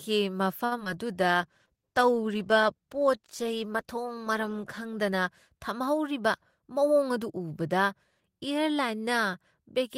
ꯃꯐꯝ ꯑꯗꯨꯗ ꯇꯧꯔꯤꯕ ꯄꯣꯠ ꯆꯩ ꯃꯊꯣꯡ ꯃꯔꯝ ꯈꯪꯗꯅ ꯊꯝꯍꯧꯔꯤꯕ ꯃꯑꯣꯡ ꯑꯗꯨ ꯎꯕꯗ, ꯑꯦꯌꯔꯂꯥꯏꯟꯅ ꯕꯦꯒꯦꯖ